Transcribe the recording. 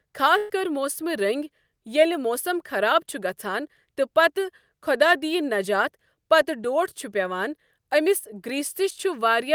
خاص کر موسمہِ رنٛگۍ ییٚلہِ موسم خراب چھُ گژھان تہٕ پتہٕ خۄدا دِیِن نجات پتہٕ ڈۄٹھ چھُ پٮ۪وان أمِس گریستِس چھُ واریاہ